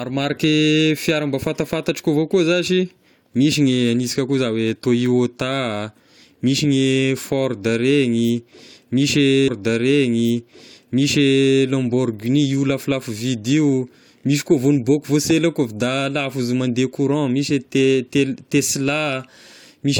Marimariky fiara mba fantafatatro avao koa zashy misy ny haniansika koa za hoe Toyota, misy gne Ford regny, misy e Lamborghini io lafolafo vidy io, misy koa vao nibôaka vao sy ela koa fa da lafo izy mandeha courant, misy a te- tel- Tesla, misy